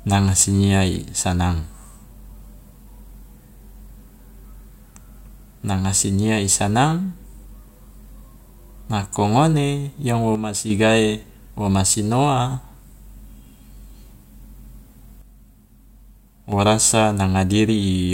nanga sinyia i sanang, nanga sinyia i sanang nako ngone yang wo masigae wo ma sinoa wo rasa nanga diri i